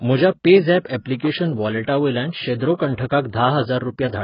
म्हज्या PayZapp application वॉलेटावयल्यान शेद्रो कंठकाक धा हजार रुपया धाड